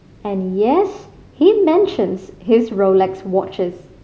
and yes he mentions his Rolex watches